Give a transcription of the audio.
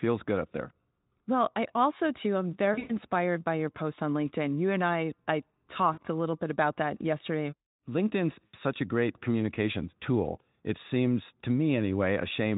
feels good up there. Well, I also, too, I'm very inspired by your post on LinkedIn. You and I, I talked a little bit about that yesterday. LinkedIn such a great communication tool it seems to me anyway a shame